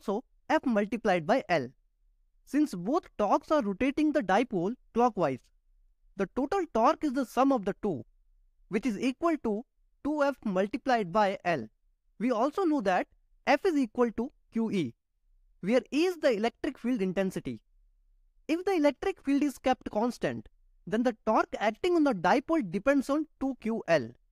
also F multiplied by L. Since both torques are rotating the dipole clockwise, the total torque is the sum of the two, which is equal to 2F multiplied by L. We also know that F is equal to QE, where E is the electric field intensity. If the electric field is kept constant, then the torque acting on the dipole depends on 2QL,